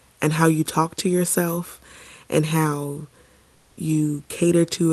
And how you talk to yourself and how you cater to